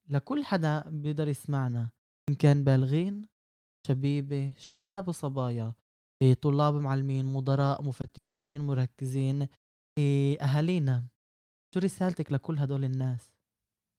لكل حدا بيقدر يسمعنا إن كان بالغين شبيبة شباب وصبايا إيه طلاب معلمين مدراء مفتشين مركزين إيه أهالينا شو رسالتك لكل هدول الناس؟